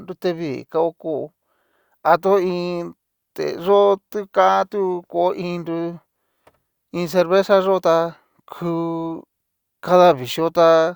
nrute vidi kao kóo a to iin yo ti kan tu ko iin tú iin cerveza yó tá, ku kada vichóta a